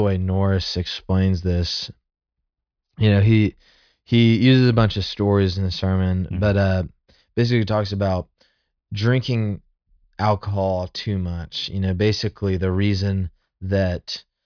way Norris explains this. You know, he he uses a bunch of stories in the sermon, mm-hmm. but uh, basically talks about drinking alcohol too much. You know, basically the reason that